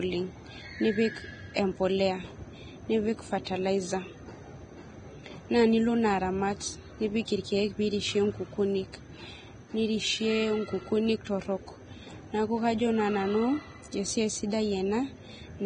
oleng nipik empoleya nipik fertilizer naa nilo naa aramat nipik irkeek pirishie nkukunik nirishie nkukunik torrok naku kajo naa nanu esiai sidai ena